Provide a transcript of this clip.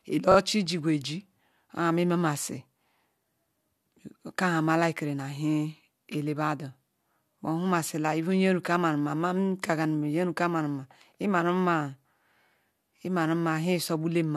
ele oji jigweji o ah me mezi ka ha ma lvere nu ahie ele badu mohuma sila ewan niye rika marun ma mkaga nume nipruka marum emaruma ahia sobulema